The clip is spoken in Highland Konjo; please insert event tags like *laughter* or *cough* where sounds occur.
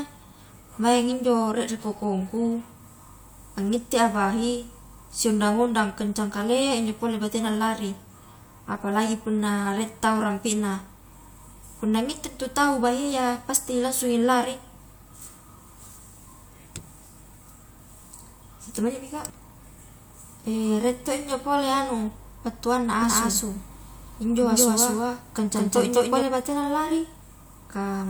maing injo rie ri kokongku angitte a bahi si ondang-ondang kencang kalea injo pole batena lari, apalagi punna rie tau rampina, punna ngitte ntu tau bahia ia pasti langsungi lari, satu menitmi ka, *hesitation* rie to injo pole anu battuanna asu, injo asua kancang to injo pole batena lari, ka